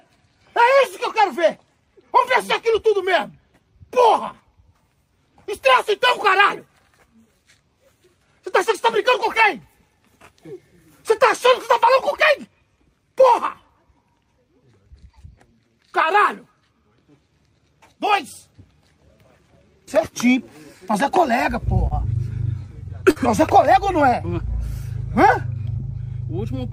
É isso que eu quero ver! Vamos ver se é aquilo tudo mesmo! Porra! Estressa então, caralho! Você tá achando que você tá brincando com quem? Você tá achando que você tá falando com quem? Porra! Caralho! Dois! Certinho. Nós é colega, porra. Nós é colega ou não é? Hã? O último é